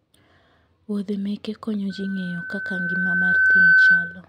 wuodhe meke konyo ji ng'eyo kaka ngima mar thim chalo